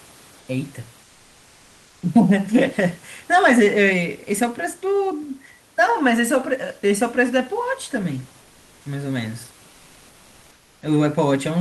Eita. Não, mas é, é, esse é o preço do. Não, mas esse é o, pre... esse é o preço do Apple Watch também, mais ou menos. O Apple Watch é uns